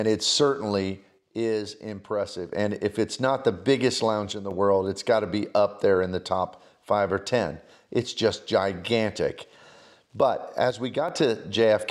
it certainly is impressive. And if it's not the biggest lounge in the world, it's got to be up there in the top five or 10. It's just gigantic. But as we got to JFK,